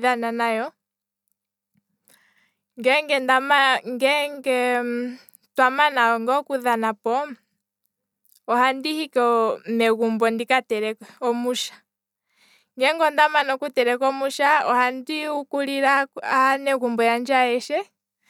dhana nayo, ngeenge ndamana. ngeenge twa mana ngaa okudhanapo, ohandi hi megumbo ndika teleke omusha, ngeenge onda mana oku teleka omusha, ohandi shukulile aanegumbo yandje ayeshe,